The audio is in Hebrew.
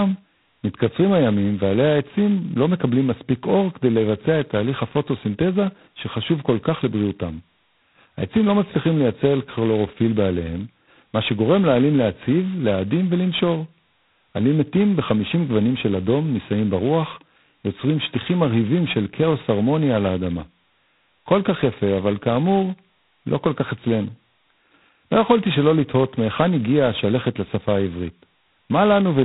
מתקצרים הימים ועלי העצים לא מקבלים מספיק אור כדי לבצע את תהליך הפוטוסינתזה שחשוב כל כך לבריאותם. העצים לא מצליחים לייצר קלורופיל בעליהם, מה שגורם לעלים להציב, להאדים ולנשור. עלים מתים בחמישים גוונים של אדום נישאים ברוח, יוצרים שטיחים מרהיבים של כאוס הרמוני על האדמה. כל כך יפה, אבל כאמור, לא כל כך אצלנו. לא יכולתי שלא לתהות מהיכן הגיעה השלכת לשפה העברית. מה לנו